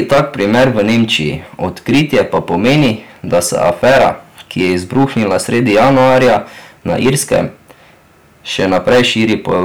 tak primer v Nemčiji, odkritje pa pomeni, da se afera, ki je izbruhnila sredi januarja na Irskem, še naprej širi po